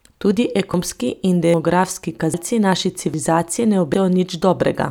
Tudi ekonomski in demografski kazalci naši civilizaciji ne obetajo nič dobrega.